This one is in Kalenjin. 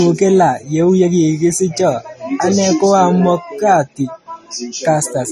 kukila, yeuyekikisicho"Ane koa Mokgadi Caster